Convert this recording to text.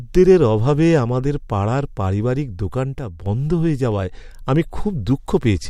খদ্দেরের অভাবে আমাদের পাড়ার পারিবারিক দোকানটা বন্ধ হয়ে যাওয়ায় আমি খুব দুঃখ পেয়েছিলাম।